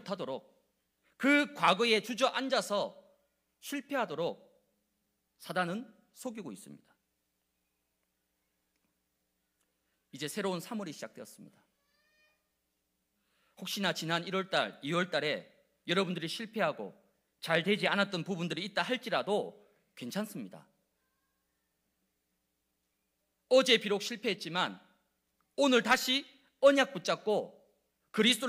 못하도록 그 과거에 주저앉아서 실패하도록 사단은 속이고 있습니다. 이제 새로운 3월이 시작되었습니다. 혹시나 지난 1월달, 2월달에 여러분들이 실패하고 잘 되지 않았던 부분들이 있다 할지라도 괜찮습니다. 어제 비록 실패했지만 오늘 다시 언약 붙잡고 그리스도를